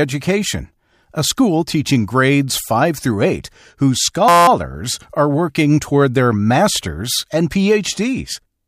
education, a school teaching grades 5 through 8 whose scholars are working toward their masters and PhDs.